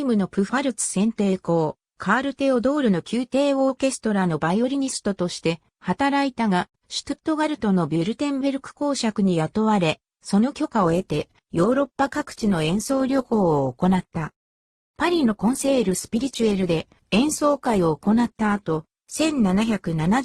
ムのプファルツ選定校、カール・テオドールの宮廷オーケストラのバイオリニストとして、働いたが、シュトゥットガルトのビュルテンベルク公爵に雇われ、その許可を得て、ヨーロッパ各地の演奏旅行を行った。パリのコンセールスピリチュエルで演奏会を行った後、1772